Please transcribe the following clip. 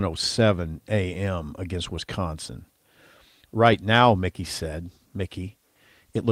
11:07 a.m. against Wisconsin. Right now, Mickey said, Mickey, it